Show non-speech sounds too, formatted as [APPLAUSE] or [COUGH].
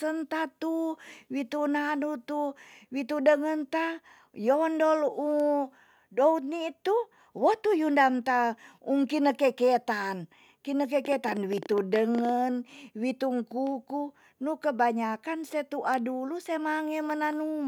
ta tu witu nanu tu wi tu dengen ta yolondolu [HESITATION] dout ni tu wotu yundam ta um kine keketan. kine keketan witu dengen witung kuku nu kebanyakan se tu'a dulu semange menanuma,